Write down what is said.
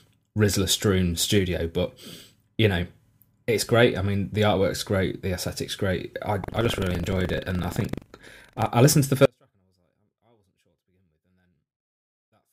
Rizla strewn studio, but you know, it's great. I mean, the artwork's great, the aesthetic's great. I, I just really enjoyed it, and I think I, I listened to the first